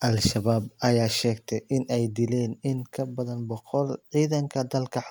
Al-Shabaab ayaa sheegtay in ay dileen in ka badan boqol cidanka dalka